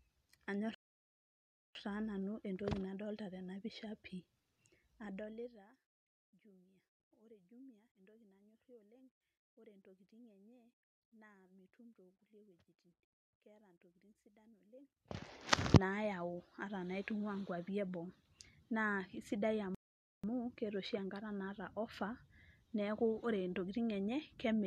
Anyorr taa nanu entoki nadolita tena pisha pii. Adolita jumia ore jumia entoki nanyorie oleng' entokitin enye naa mitum too kulie wojitin. Keeta intokitin sidan oleng' nayau ata inaitungua inkuapi enoo. Naa kesidai oshi amu oshi enkata naa ofa neeku ore intokitin enye kemiri